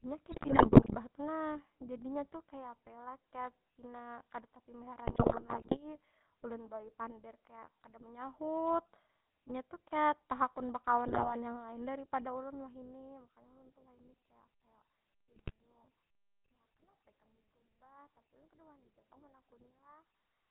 inya kaya pina berubah tu nah. Jadi inya tu kaya apa yo lah? Kaya pina kada tapi meherani ulun lagi. Ulun bawai pander kaya kada menyahut. Nya tu kaya tehakun bekawan lawan yang lain daripada ulun wahini. Makanya ulun tu wahini, kaya apa yo? Kaya bingung. Kaya, kenapa ikam ni berubah? Tapi ulun kada wani jua pang menakuni lah.